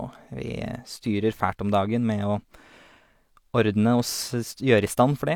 Og vi styrer fælt om dagen med å ordne og sest gjøre i stand for det.